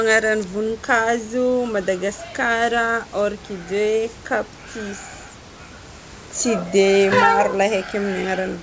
agnaragn'ny voninkazo: madagascar, orchidéé, cactus. Tsy dia maro lay haiky amin'ny agnaragn'ny